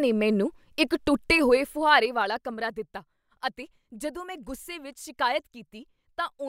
ਨੇ ਮੈਨੂੰ ਇੱਕ ਟੁੱਟੇ ਹੋਏ ਫੁਹਾਰੇ ਵਾਲਾ ਕਮਰਾ ਦਿੱਤਾ ਅਤੇ ਜਦੋਂ ਮੈਂ ਗੁੱਸੇ ਵਿੱਚ ਸ਼ਿਕਾਇਤ ਕੀਤੀ ਤਾਂ